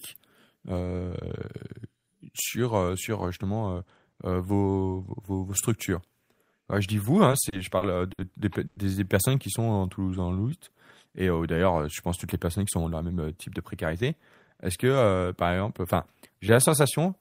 euh, sur, euh, sur euh, justement vos, structures Je dis vous, hein, je parle des personnes qui sont en Toulouse en Louis. Et d'ailleurs, je pense toutes les personnes qui sont dans le même type de précarité. Est-ce que, par exemple, enfin, j'ai la sensation